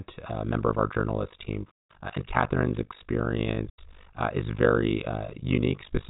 a member of our journalist team. Uh, and Catherine's experience uh, is very uh, unique, specific